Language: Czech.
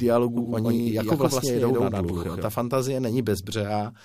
dialogů oni jako vlastně jedou na dluh, jo? ta fantazie není bezbřehá,